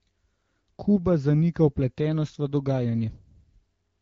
Kuba zanika vpletenost v dogajanje.